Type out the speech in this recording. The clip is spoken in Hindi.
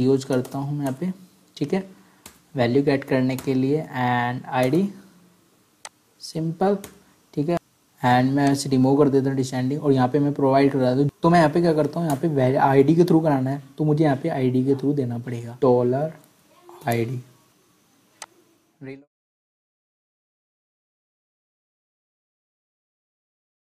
यूज करता हूँ मैं यहाँ पे ठीक है वैल्यू गेट करने के लिए एंड आई सिंपल ठीक है एंड मैं ऐसे रिमूव कर देता हूँ डिसेंडिंग और यहाँ पे मैं प्रोवाइड करा दूँ तो मैं यहाँ पे क्या करता हूँ यहाँ पे आईडी के थ्रू कराना है तो मुझे यहाँ पे आईडी के थ्रू देना पड़ेगा dollar ID reload the page edit तो ये यहाँ पे शोन है तो यहाँ पे शोन की आ गई तो प्रॉपर